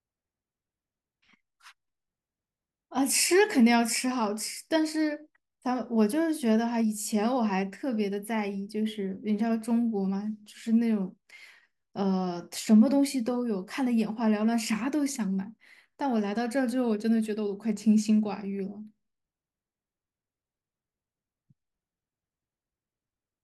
啊，吃肯定要吃好吃，但是咱们我就是觉得哈，以前我还特别的在意，就是你知道中国嘛，就是那种，呃，什么东西都有，看得眼花缭乱，啥都想买。但我来到这儿之后，我真的觉得我快清心寡欲了。